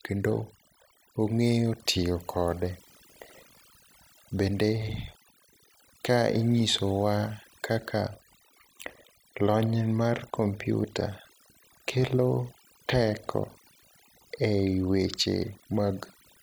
kendo ong'eyo tiyo kode. Bende ka ing'isowa kaka lony mar kompyuta kelo teko ei weche mag